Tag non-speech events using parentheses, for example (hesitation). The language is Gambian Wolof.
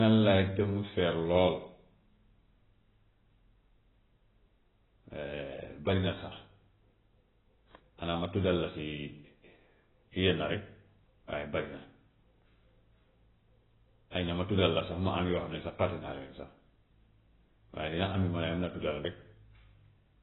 a like te mu seer lool (hesitation) bari na sax, xanaa ma tuddal la si yenn rek waaye bari na, xëy na ma tuddal la sax mu am yoo xam ne sax fàtte naa leen sax, waaye li nga xam ne moo laay mun a tuddal rek